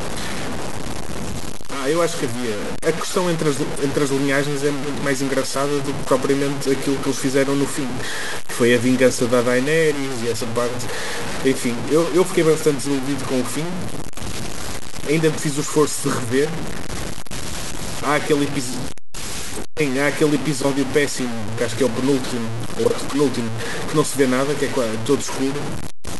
Ah, eu acho que havia. A questão entre as, entre as linhagens é muito mais engraçada do que propriamente aquilo que eles fizeram no fim, que foi a vingança da Daenerys e essa parte. Enfim, eu, eu fiquei bastante desiludido com o fim. Ainda fiz o esforço de rever. Há aquele episódio. Sim, há aquele episódio péssimo, que acho que é o penúltimo, ou antepenúltimo, que não se vê nada, que é qua- todo escuro.